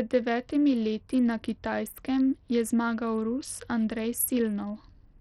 devetimi leti na Kitajskem je zmagal Rus Andrej Silnov.